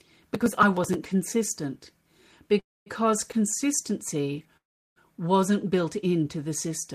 because I wasn't consistent, because consistency wasn't built into the system.